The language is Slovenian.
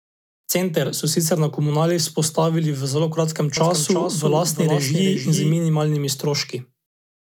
Center so sicer na komunali vzpostavili v zelo kratkem času, v lastni režiji in z minimalnimi stroški.